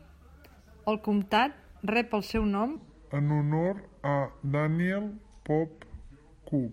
El comtat rep el seu nom en honor a Daniel Pope